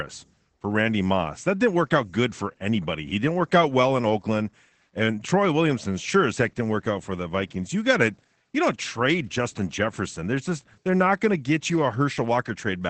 for Randy Moss? That didn't work out good for anybody. He didn't work out well in Oakland, and Troy Williamson sure as heck didn't work out for the Vikings. You got to – you don't trade Justin Jefferson. There's just they're not going to get you a Herschel Walker trade